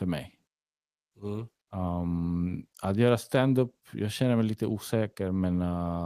mig. Mm. Um, att göra stand-up, jag känner mig lite osäker men uh,